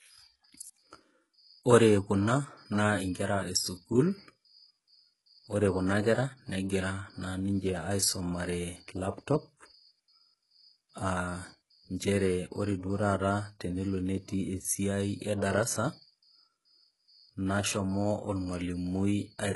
Ore kuna naa inkera e sukuul, ore kuna kera negira naa ninche aisomare laptop, aa nchere ore duo taata esiai e darasa nashomo olmwalimui